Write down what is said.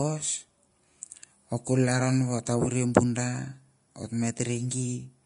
mongos ot lavon vuria bu da me tere gi